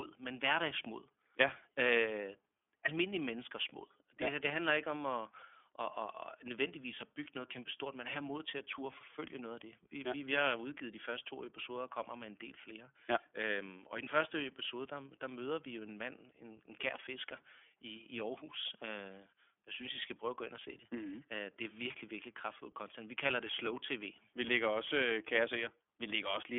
men hverdagsmod. Ja. Øh, almindelige menneskers mod. Det, ja. det, handler ikke om at at, at, at nødvendigvis have bygget noget kæmpe stort, men have mod til at ture forfølge noget af det. Vi, ja. vi, vi har udgivet de første to episoder og kommer med en del flere. Ja. Øhm, og i den første episode, der, der møder vi jo en mand, en, en kær fisker i, i Aarhus. Øh, jeg synes, I skal prøve at gå ind og se det. Mm-hmm. Øh, det er virkelig, virkelig kraftfuldt content. Vi kalder det slow tv. Vi lægger også, øh, se jer, vi lægger også lige